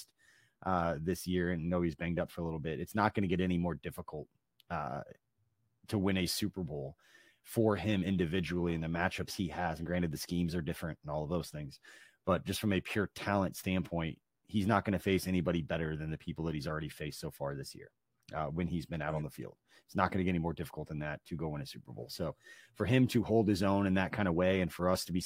uh, this year. And know he's banged up for a little bit. It's not going to get any more difficult uh, to win a Super Bowl for him individually and the matchups he has. And granted, the schemes are different and all of those things, but just from a pure talent standpoint, he's not going to face anybody better than the people that he's already faced so far this year. Uh, when he's been out on the field, it's not going to get any more difficult than that to go win a Super Bowl. So, for him to hold his own in that kind of way, and for us to be